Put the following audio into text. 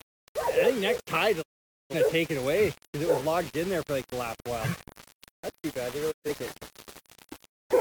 I think next tide gonna take it away because it was lodged in there for like the last while. That's too bad. They really like it.